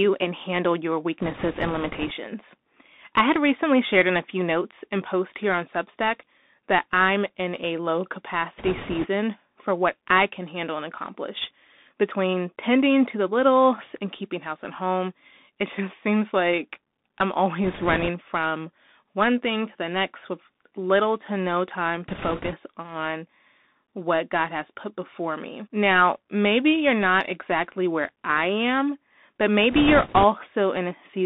and handle your weaknesses and limitations? I had recently shared in a few notes and posts here on Substack that I'm in a low capacity season for what I can handle and accomplish. Between tending to the littles and keeping house and home, it just seems like I'm always running from one thing to the next with little to no time to focus on what God has put before me. Now, maybe you're not exactly where I am, but maybe you're also in a season